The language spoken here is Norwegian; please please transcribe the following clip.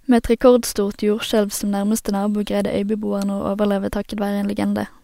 Med et rekordstort jordskjelv som nærmeste nabo, greide øybeboerne å overleve takket være en legende.